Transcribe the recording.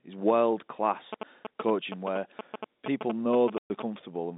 is world class coaching where people know that they're comfortable and